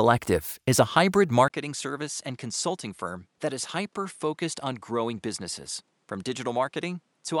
Collective is a hybrid marketing service and consulting firm that is hyper focused on growing businesses, from digital marketing to